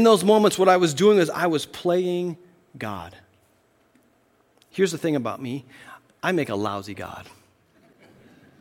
those moments, what I was doing is I was playing God. Here's the thing about me I make a lousy God